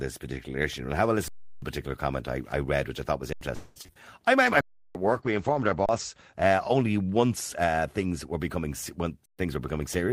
this particular issue and have a listen particular comment I, I read, which I thought was interesting. I met my at work. We informed our boss uh, only once uh, things were becoming when things were becoming serious.